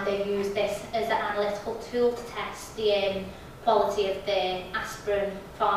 they use this as an analytical tool to test the um, quality of the aspirin